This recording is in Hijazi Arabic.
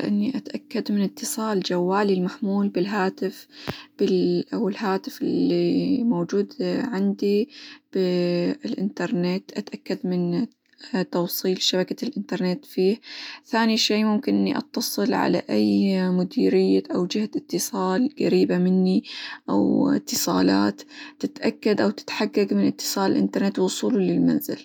إني أتأكد من إتصال جوالي المحمول بالهاتف، -ب-، أو الهاتف اللي موجود عندي -ب- بالإنترنت، أتأكد من توصيل شبكة الإنترنت فيه، ثاني شي ممكن إني أتصل على أي مديرية، أو جهة إتصال قريبة مني، أو إتصالات تتأكد، أو تتحقق من إتصال الإنترنت، ووصوله للمنزل.